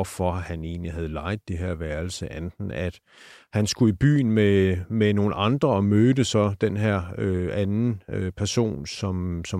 hvorfor han egentlig havde lejet det her værelse, anden at han skulle i byen med, med nogle andre og mødte så den her øh, anden øh, person, som, som